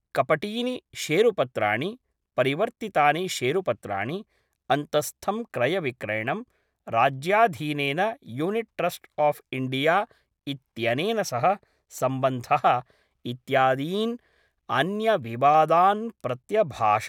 कपटीनि शेरुपत्राणि, परिवर्तितानि शेरुपत्राणि, अन्तःस्थं क्रयविक्रयणम्, राज्याधीनेन यूनिट् ट्रस्ट् आफ् इण्डिया इत्यनेन सह सम्बन्धः इत्यादीन् अन्यविवादान् प्रत्यभाषत।